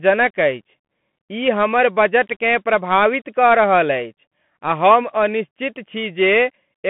अछि। ई हमर बजटकेँ प्रभावित कऽ रहल अछि आ हम अनिश्चित छी जे